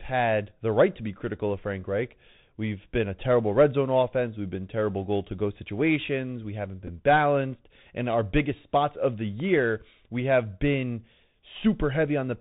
had the right to be critical of Frank Reich. We've been a terrible red zone offense. We've been terrible goal to go situations. We haven't been balanced. And our biggest spots of the year, we have been super heavy on the